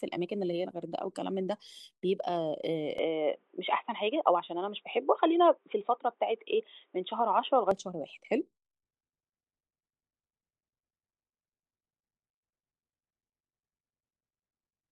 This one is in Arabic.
في الاماكن اللي هي الغردقه والكلام من ده بيبقى آه، آه، مش احسن حاجه او عشان انا مش بحبه خلينا في الفتره بتاعت ايه من شهر 10 لغايه شهر واحد حلو